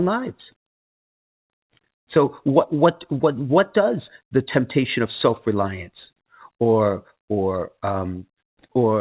lives. So what what what what does the temptation of self reliance, or or um, or